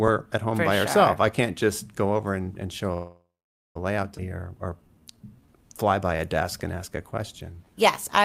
we're at home For by sure. ourselves. I can't just go over and, and show a layout to or, or fly by a desk and ask a question. Yes, I